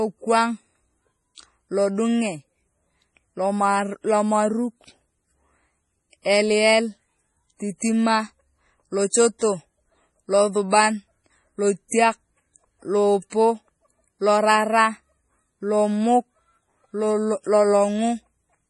lokwang lodunge lomarrr lomaruk elel titima lochoto lothubau lotiak loopo lorara lomuk lolala lolongu.